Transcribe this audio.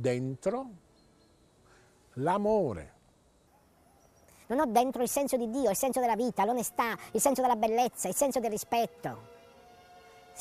dentro l'amore. Non ho dentro il senso di Dio, il senso della vita, l'onestà, il senso della bellezza, il senso del rispetto.